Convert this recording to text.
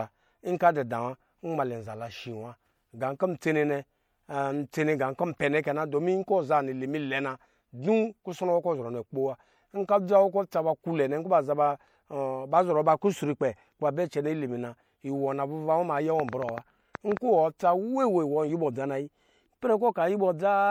la nka adɔ da wa nmalɛ anza la shi wa gan kɔ ntsene nɛ ntsene gan kɔ npɛnɛ kɛna domi nkɔ ɔza linimi lɛ na kusɔ nɔ wɔ kɔ ɔzɔrɔ nɛ akpoo wa, adza wɔkɔ ɔ dza ba ku nɛ nkɔ ba zɔrɔ ba kusru kpɛ kɔ ba bɛ cɛnɛ ilimi na iwɔ na vuva wɔ ma ayɛ wɔ anbrɔɔ wa nkɔ wɔ dza weewe wɔn yuwɔ dza nayi ipɛrɛ kɔ ɔka yuwɔ dza har